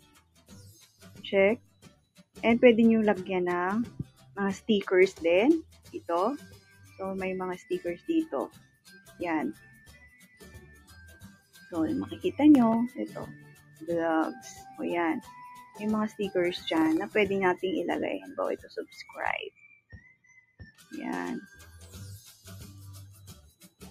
Check. And pwede nyo lagyan ng mga stickers din. Ito. So, may mga stickers dito. Yan. So, makikita nyo. Ito. Vlogs. O yan. May mga stickers dyan na pwede nating ilagay. Halimbawa, ito subscribe. Yan.